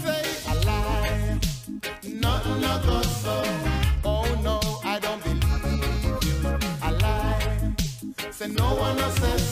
say a lie, nothing not gonna say